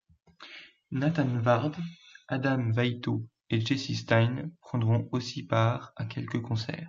Nathan Ward, Adam Waito, et Jessie Stein prendront aussi part à quelques concerts.